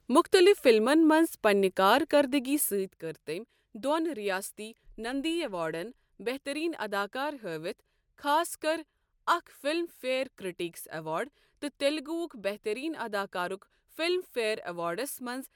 مختلف فلمَن منٛز پنٛنہ کارکردٕگی سۭتۍ کٔر تٔمۍ دۄن ریاستی نندی ایوارڈن، بہترین اداکار ہٲوتھ خٲطرٕ اکھ فلم فییر کرٛٹیکس ایوارڈ، تہٕ تیلگوہک بہترین اداکارک فلم فیئر ایوارڈس منٛز